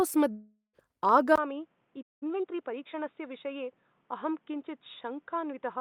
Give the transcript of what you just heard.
मध्ये आगामि इन्वेन्टरीपरीक्षणस्य विषये अहं किञ्चित् शङ्कान्वितः अस्मि।